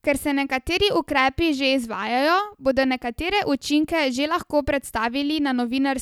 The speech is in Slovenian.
Ker se nekateri ukrepi že izvajajo, bodo nekatere učinke že lahko predstavili na novinarski